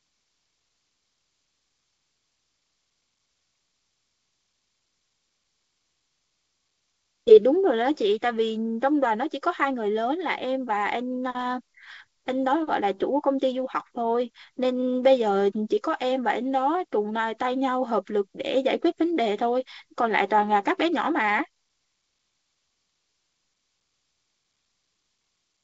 Chị đúng rồi đó chị, tại vì trong đoàn nó chỉ có hai người lớn là em và anh à, anh đó gọi là chủ của công ty du học thôi. Nên bây giờ chỉ có em và anh đó cùng là tay nhau hợp lực để giải quyết vấn đề thôi. Còn lại toàn là các bé nhỏ mà.